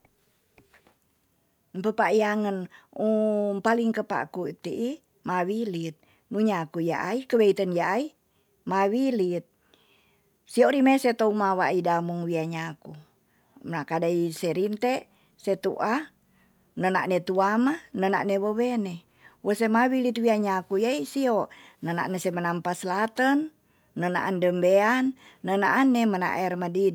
Pepayangen um paling kepak ku ti'i ma wilit. nu nyaku yaai keweiten nyaai ma wilit. sio rimei se tou ma wai damung wia nyaku. maka dai se rinte, se tu'a, nena ne tuama, nena ne wowene. wo se mawili tu wia nyaku wei sio, ne naan se menang paslaten, nena an dembean, nen aan ne mena aermadidi.